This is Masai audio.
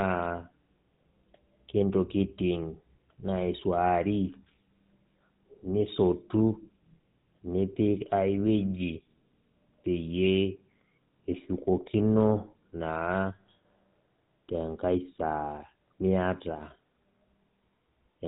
ke ntokiting naisuaari, nisotu, nipik ai wueji peyie ishukokino naa tenkae saa miata